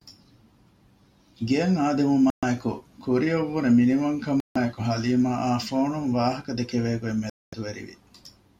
ގެއަށް އާދެވުމާއެކު ކުރިއަށް ވުރެ މިނިވަން ކަމާއެކު ހަލީމައާ ފޯނުން ވާހަކަ ދެކެވޭ ގޮތް މެދުވެރިވި